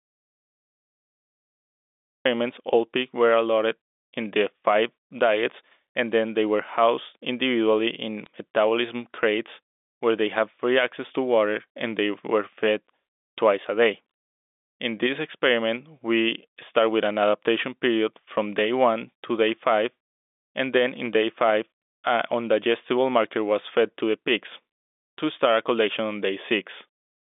experiments, all pigs were allotted in the five diets and then they were housed individually in metabolism crates where they have free access to water and they were fed twice a day. In this experiment, we start with an adaptation period from day 1 to day 5 and then in day 5, uh, undigestible marker was fed to the pigs to start a collection on day 6.